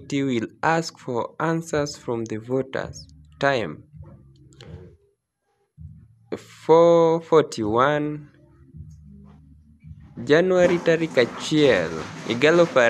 will ask for aniswers from the voters, Time 4:415:30 Janiuary 01,